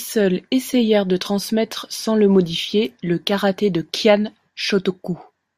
seuls essayèrent de transmettre sans le modifier le karaté de Kyan Chotoku.